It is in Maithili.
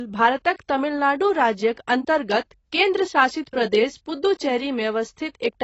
भारतक तमिलनाडु राज्यक अन्तर्गत केन्द्रशासित प्रदेश पुदुचेरीमे अवस्थित एकटा